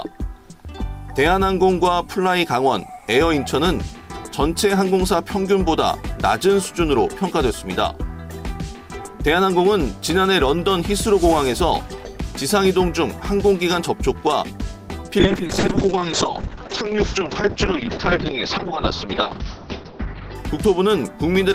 대한항공과 플라이 강원, 에어 인천은 전체 항공사 평균보다 낮은 수준으로 평가됐습니다. 대한항공은 지난해 런던 히스로 공항에서 지상이동 중 항공기간 접촉과 필리핀 세부 공항에서 착륙 중 활주로 이탈 등의 사고가 났습니다. 국토부는 국민들의